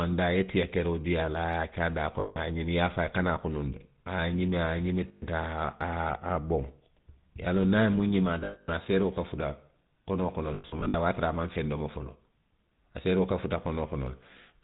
somodaa i ye tiya keroo dii a la a ye a ke a daa kono, a ye a ňimi. i ye a fo a ye kana a kunuŋ de, a ye a ňimi, aye a ňimi tentiŋ, a ye a, a ye a, a ye a boŋ. I ye a loŋ niŋ a ye miŋ ňimi a i ye a loŋ a seeroo ka futa kono kono le somondaa wo ye a tara a maŋ feŋ domo foloo a seeroo ka futa kono kono le.